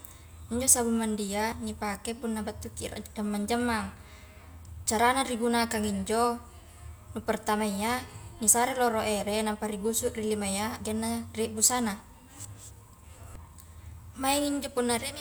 injo sabung mandia nipake punna battuki ri kamanjammang, carana ri gunakan injo nu pertama iya nisare loro ere nampa ri gusu ri limayya hagengna rie busana, maingi injo punna rie mi